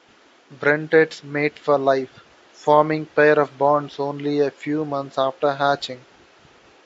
Wrentits mate for life, forming pair bonds only a few months after hatching.